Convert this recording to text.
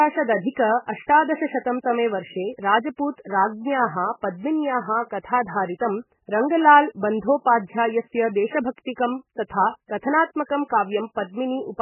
अष्टादशशतं तमे वर्षे राजपूत राज्ञ्याः पद्मिन्याः कथाधारितं रङ्गलाल बन्द्योपाध्यायस्य देशभक्तिकं तथा कथनात्मकं काव्यं पद्मिनी